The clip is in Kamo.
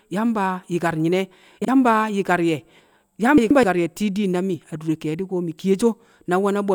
Yamba yi̱kar nyi̱nẹ, Yamba yi̱kar ye̱, Yamba yi̱kar ye̱, ti̱i̱ diin na mi̱ adure ke̱e̱du̱ ko̱ mi̱ kiyeshi o, Na nwe̱ na